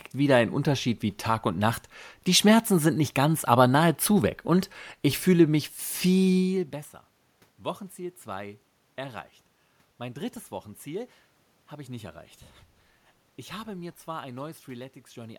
wieder ein Unterschied wie Tag und Nacht. Die Schmerzen sind nicht ganz, aber nahezu weg und ich fühle mich viel besser. Wochenziel 2 erreicht. Mein drittes Wochenziel habe ich nicht erreicht. Ich habe mir zwar ein neues Freeletics Journey